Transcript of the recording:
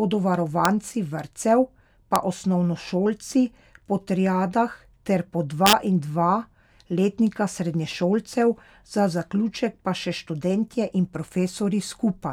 bodo varovanci vrtcev, pa osnovnošolci po triadah, ter po dva in dva letnika srednješolcev, za zaključek pa še študentje in profesorji skupaj.